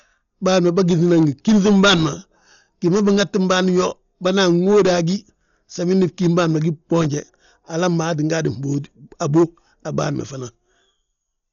bân ma bâgínŧina ngi ginŧin bâan ma, gima biŋati ban yo bânan wóoda a ggí samindi bgím bâan ma gí bboonje, alam ma atingaade mbóoti, abów a bân ma fana,